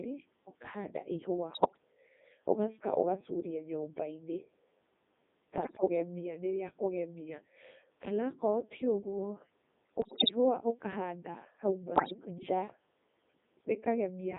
ũkahanda ihũa ho, ũgacoka ũgacuria nyũmba-inĩ ta kũgemia, nĩ rĩa kũgemia kana akorwo ti ũguo ihũa ũkahanda hau nja rĩkagemia